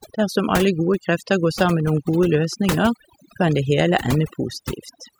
Dersom alle gode krefter går sammen om gode løsninger, kan det hele ende positivt.